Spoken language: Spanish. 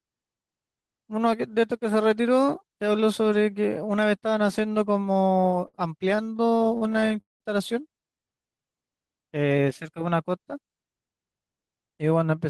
uno que- de estos que se retiró, que habló sobre que una vez estaban haciendo como ampliando una instalación eh, cerca de una costa y cuando